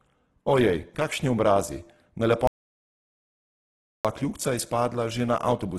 Ojej, kakšni obrazi, na lepotnem dva kljukca izpadla že na avtobusni